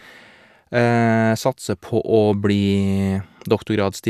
Jeg satser på å bli doktorgradsstipendiat